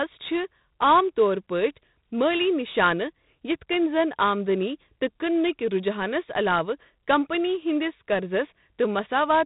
چھِ عام طور پٲٹھۍ مٲلی نِشانہٕ یتھ کٔنۍ زَن آمدنی تہٕ کٕنٕنک رُجحانَس علاوٕ کمپنی ہنٛدِس قَرٕضس تہٕ مساوات